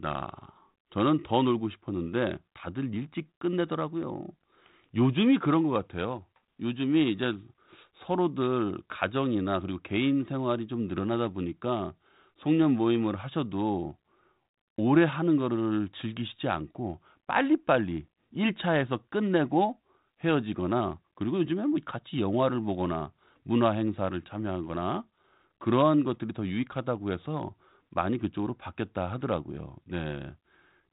저는 더 놀고 싶었는데 다들 일찍 끝내더라고요. 요즘이 그런 것 같아요. 요즘이 이제 서로들 가정이나 그리고 개인 생활이 좀 늘어나다 보니까 송년 모임을 하셔도 오래 하는 거를 즐기시지 않고 빨리빨리 1차에서 끝내고 헤어지거나 그리고 요즘에 뭐 같이 영화를 보거나 문화 행사를 참여하거나 그러한 것들이 더 유익하다고 해서 많이 그쪽으로 바뀌었다 하더라고요. 네.